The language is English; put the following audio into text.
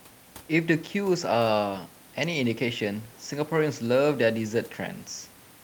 if the queues are any indication Singaporeans love their dessert trends